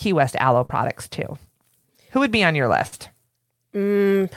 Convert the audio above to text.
Key West Aloe products to? Who would be on your list? Mm,